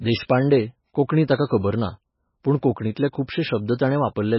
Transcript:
देशपांडे, कोंकणी ताका खबर ना, पूण कोंकणींतले खुबशे शब्द ताणें वापरलेले